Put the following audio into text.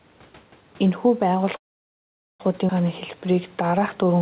Энэхүү байгууллагуудын ажиллагааны хэлбэрийг дараах дөрвөн